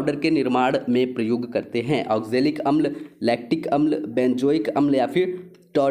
powder के निर्माण में प्रयोग करते हैं ऑक्जेलिक अम्ल लैक्टिक अम्ल बेंजोइक अम्ल या फिर